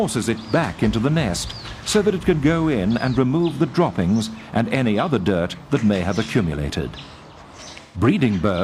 forces it back into the nest so that it can go in and remove the droppings and any other dirt that may have accumulated. Breeding birds